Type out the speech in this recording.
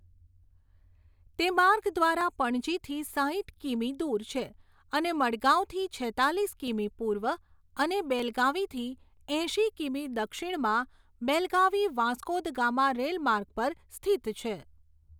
તે માર્ગ દ્વારા પણજીથી સાઠ કિમી દૂર છે અને મડગાંવથી છેત્તાલીસ કિમી પૂર્વ અને બેલગાવીથી એંશી કિમી દક્ષિણમાં બેલગાવી વાસ્કો દ ગામા રેલ માર્ગ પર સ્થિત છે.